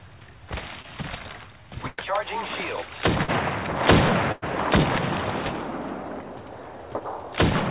Recharging shields.